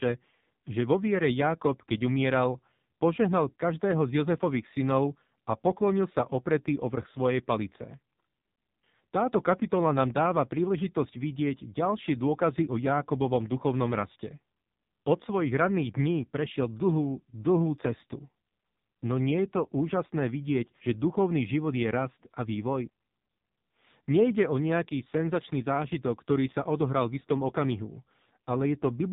že vo viere Jákob, keď umieral, požehnal každého z Jozefových synov a poklonil sa opretý o vrch svojej palice. Táto kapitola nám dáva príležitosť vidieť ďalšie dôkazy o Jákobovom duchovnom raste. Od svojich ranných dní prešiel dlhú, dlhú cestu. No nie je to úžasné vidieť, že duchovný život je rast a vývoj? Nejde o nejaký senzačný zážitok, ktorý sa odohral v istom okamihu, ale je to